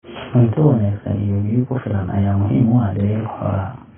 Cunto wanaagsan iyo biyo ku filan ayaa muhiim u ah daryeelka xoolaha.